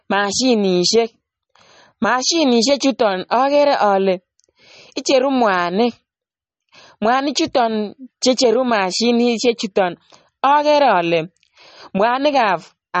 mashinisheek, mashinisheek chutoon agere ale icheruu mwanig ,mwanig chutoon che cheruuh mashinisheek agere ale mwanig ab